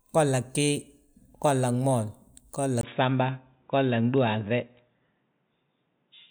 golla gihiiy, golla gmoon, golla gsamba, golla gdúhaanŧe,